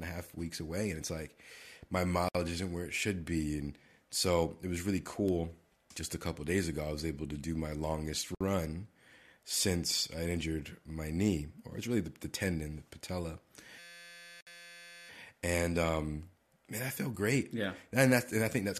a half weeks away, and it's like my mileage isn't where it should be, and so it was really cool. Just a couple days ago, I was able to do my longest run since I injured my knee, or it's really the, the tendon, the patella and um, man, I feel great. Yeah, and that's and I think that